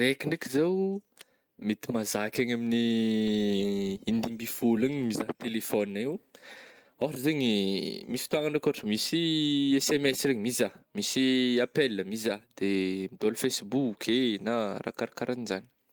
raiky ndraiky zaho mety mahazaka eny amin'ny in-dimy mby folo eo mizaha telefônigna io, ôhatra zany misy fotôagna anao ka ôhatra misy SMS regny mizaha, misy appel mizaha, de midôla facebook eh na raha karakaranjany.